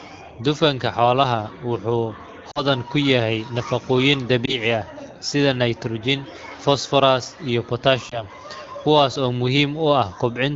Dufanka xoolaha wuxuu hodan ku yahay nafaqooyin dabiici ah sida nitrogen, phosphorus, iyo potassium kuwaas oo muhiim u ah koboca